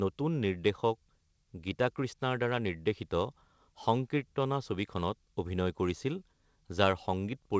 নতুন নিৰ্দেশক গীতাকৃষ্ণাৰ দ্বাৰা নিৰ্দ্দেশিত সংকীৰ্ত্তনা ছবিখনত অভিনয় কৰিছিল, যাৰ সংগীত